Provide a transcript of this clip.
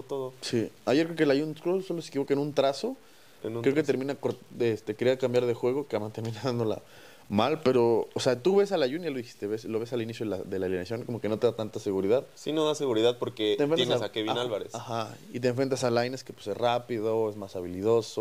todo. Sí, ayer creo que la Yun, solo se equivoca en un trazo. creo que termina, este, quería cambiar de juego, que mantenía dando la mal, pero, o sea, tú ves a la Junior, lo dijiste, ves, lo ves al inicio de la, de alineación, como que no te da tanta seguridad. Sí, no da seguridad porque tienes a, Kevin Álvarez. Ajá, y te enfrentas a Laines que pues es rápido, es más habilidoso,